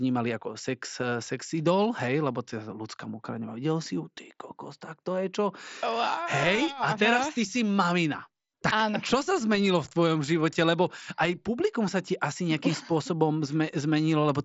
vnímali ako sex, e, sex idol, hej, lebo ty ľudská nemá. videl si ju, ty kokos, tak to je čo. hej, a teraz ty si mamina. Tak Áno. čo sa zmenilo v tvojom živote? Lebo aj publikum sa ti asi nejakým spôsobom zmenilo, lebo